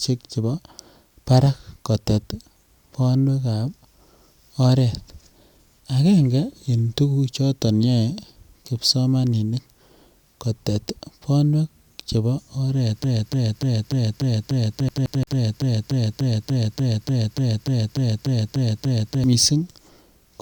chebo Barak kotet bonwek ab oret, agenge en tuguk choton yoe kipsomaninik kotet oret ab bonwek miisik